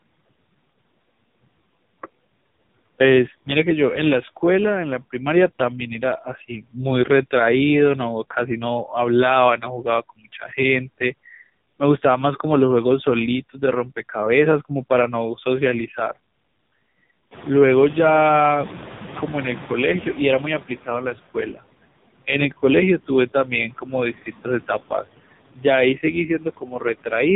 Pues mira que yo en la escuela, en la primaria también era así, muy retraído, no, casi no hablaba, no jugaba con mucha gente, me gustaba más como los juegos solitos de rompecabezas, como para no socializar. Luego ya como en el colegio, y era muy aplicado en la escuela. En el colegio tuve también como distintas etapas. Ya ahí seguí siendo como retraído,